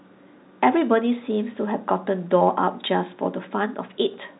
everybody seems to have gotten dolled up just for the fun of IT